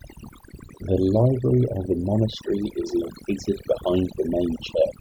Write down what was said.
The library of the monastery is located behind the main church.